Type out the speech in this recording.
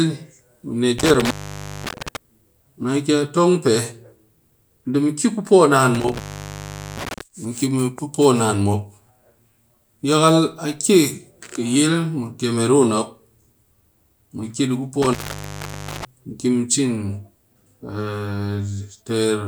nijar na kɨ a tong pee nde mu kɨ ku poo naan mu ke mu pɨ poo naan mop yakal a ke kɨ yil mɨ kemeron mop mu ke di ku poo mu ke mu cin ter